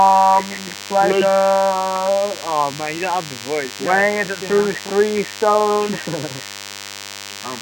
Tom Slater. Oh man, you don't have the voice. Weighing yeah. through three stone. the